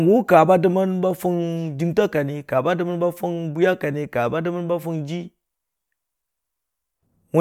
hangʊ ka ba dəmməng ba fʊng jɨgta kanni, ka ba dəmmang a fʊng bwiya kanni, ka ba dəmmən a fʊng jii,